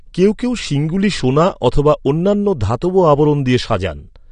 কেউ কেউ শিংগুলি সোনা অথবা অন্যান্য ধাতব আবরণ দিয়ে সাজান।